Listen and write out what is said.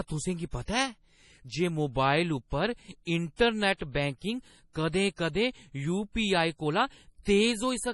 तुसें गी पता ऐ जे मोबाइल उप्पर इंटरनैट्ट बैंकिंग कदें-कदें यू.पी.आई. कोला तेज होई